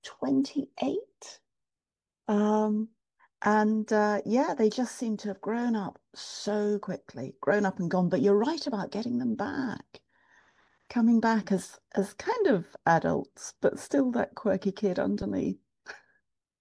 28. Um, and uh, yeah, they just seem to have grown up so quickly, grown up and gone. But you're right about getting them back. coming back as as kind of adults, but still that quirky kid underneath.